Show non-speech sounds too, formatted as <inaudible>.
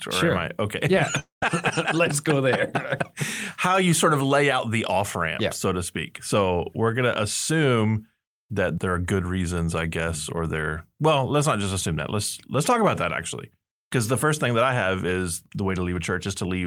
Or sure. am I okay? Yeah. <laughs> Let's go there. How you sort of lay out the off ramp, yeah. so to speak. So we're going to assume that there are good reasons, I guess, or there. Well, let's not just assume that. Let's let's talk about that actually, because the first thing that I have is the way to leave a church is to leave